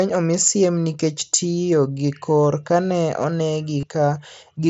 omi siem nikech tiyo gi kor ka ne one gi ka